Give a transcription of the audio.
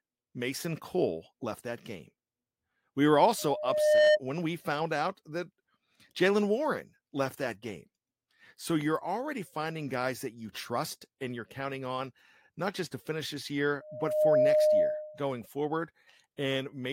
Mason Cole left that game. We were also upset when we found out that Jaylen Warren left that game. So you're already finding guys that you trust and you're counting on, not just to finish this year, but for next year going forward. And